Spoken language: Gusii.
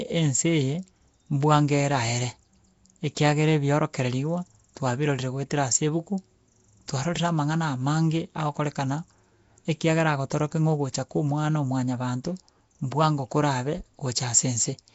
ense bwango eraere, ekiagera ebiorokereriwa twabirorire goetera ase ebuku, twarorire amang'ana amange, agokorekana, ekiagera agotoroki ng'a ogocha kwa omwana omwanyabanto, bwango korabe, gocha ase ense.